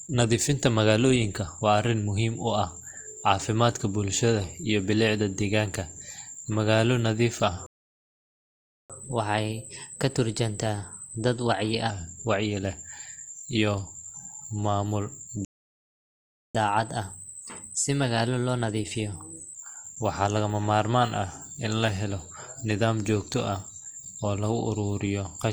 Nadiifinta magaalaoyinka waa arin muhiim u ah caafimaadka bulshada iyo bulicda deegganka, magaalo nadiif ah waxay katurjunta dad wacyi leh iyo dacad ah si maagala loo nadiifiyo waxaa laga Mar man ah in lahelo nidam jogta ah oo lugu ururiyo